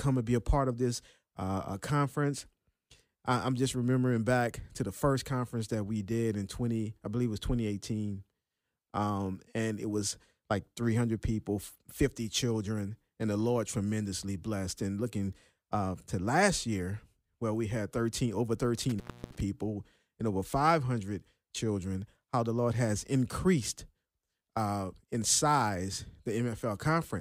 come and be a part of this uh, uh conference. I, am just remembering back to the first conference that we did in 20, I believe it was 2018, um, and it was like 300 people, 50 children, and the Lord tremendously blessed. And looking uh, to last year, where we had 13 over 1300 people and over 500 children how the lord has increased uh, in size the mfl conference